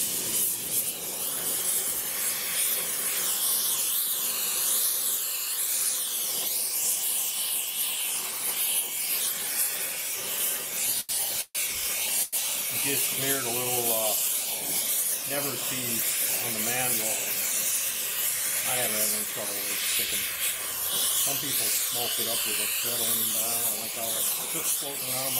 Never-Seez on the mandrel. I haven't had any trouble with sticking. Some people smoke it up with acetylene, but I don't like all that. stuff floating around my